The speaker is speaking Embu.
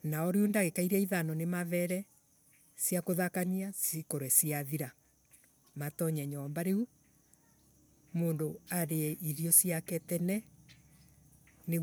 nao riu dagika ithano iria nimavere cia kuthakania niciathira. Matonye nyomba riu mundu arie irio ciake tene niiguo